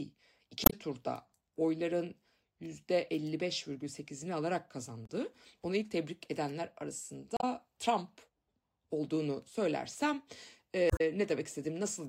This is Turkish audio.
ikinci turda oyların %55,8'ini alarak kazandı. Onu ilk tebrik edenler arasında Trump olduğunu söylersem e, ne demek istediğim nasıl